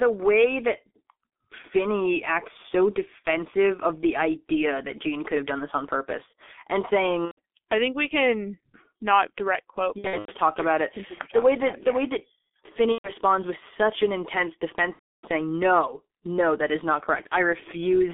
way that Finny acts so defensive of the idea that Gene could have done this on purpose and saying, "I think we can not direct quote." Yeah, just talk just about it. The way that the yeah. way that Finny responds with such an intense defensiveness, saying, "No, no, that is not correct. I refuse